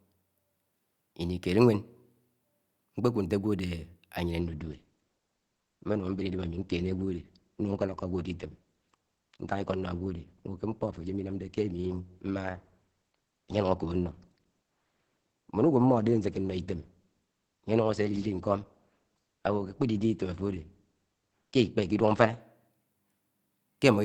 iniked nw̄éṉ, mkpekud nte agwo ade ayie ndúdúe m̄m̱e- núng mbe̱n idém̱ ami nkene agwo ade nung nkélo̱ko̱ agwo̱ ade item, ntán iko̱ no̱ agwọ ade ńkpo̱ afó oje̱me̱ ina̱m de, ke ami mmaha, ánye ańu̱n áko̱p annó mbo̱n ágwo̱, mmade, nseke nó itéḿ ańye aṉun ase ali̱ eli nkom agwo ke akpede, idehe item ofo ade, ke íkpó ikédúk mfana ke imo̱